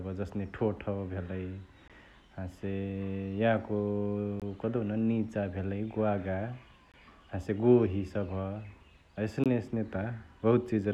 सभ जसने ठोठवा भेलई हसे यको कहदेउन निंचा भेलई, ग्वागा हसे गोही सभ । एसने एसने त बहुत चिज